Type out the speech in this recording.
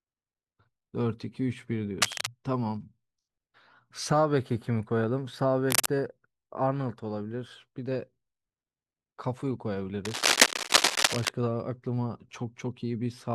Dört iki üç bir diyorsun. Tamam. Sağ beke kimi koyalım? Sağ bekte Arnold olabilir. Bir de Cafu'yu koyabiliriz. Başka da aklıma çok çok iyi bir sağ